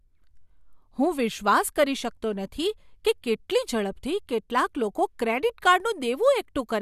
હું વિશ્વાસ કરી શકતો નથી કે કેટલી ઝડપથી કેટલાક લોકો ક્રેડિટ કાર્ડનું દેવું એકઠું